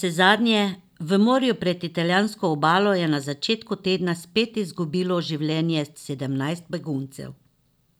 Navsezadnje, v morju pred italijansko obalo je na začetku tedna spet izgubilo življenje sedemnajst beguncev.